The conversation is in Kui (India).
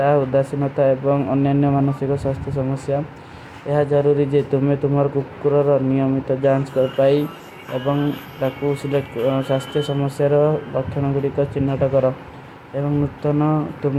ଉଦାସିନତା ଏବଂ ଅନନେନ ମାନସେ କୋ ସହସ୍ତେ ସମସ୍ଯାଂ, ଯହାଁ ଜରୂରୀ ଜେ ତୁମ୍ହେଂ ତୁମ୍ହାର କୁକ୍କୁରାର ନିଯାମିତ ଜାନ୍ଜ କର ପାଈ। ଅବଂ ତାକୁ ଶାସ୍ଥେ ସମସେର ବଠ୍ଥାନ ଗୁଡୀ କା ଚିନ୍ଦାଟା କରା ଏବଂ ନୁଟନ ତୁମ୍ହାର